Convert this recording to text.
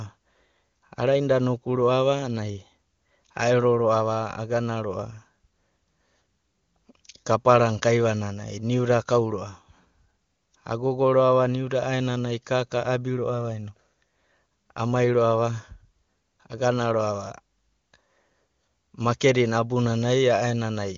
Arainda noku ro'ava anai a'ero ro'ava agana ro'ava kaparana kaivananai niuda akau ro'ava. Agogo ro'ava niuda a'aenanai kaka a'abi ro'ava inoku amai ro'ava agana ro'ava makedina abunanai a'aenanai